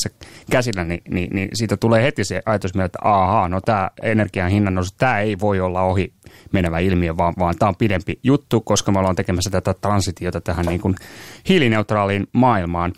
käsillä, niin, niin, niin siitä tulee heti se ajatus että ahaa, no tämä energian hinnan nousu, tämä ei voi olla ohi menevä ilmiö, vaan, vaan tämä on pidempi juttu, koska me ollaan tekemässä tätä transitiota tähän niin kuin hiilineutraaliin maailmaan.